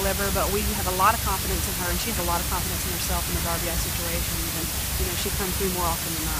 deliver, but we have a lot of confidence in her, and she has a lot of confidence in herself in those RBI situations, and, you know, she comes through more often than not.